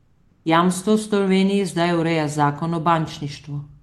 Jamstva v Sloveniji zdaj ureja zakon o bančništvu.